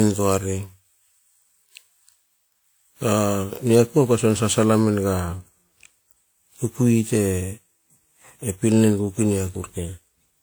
hatintuari, niaku ko solon sasala menga tukui te pilinen gukui niaku rke.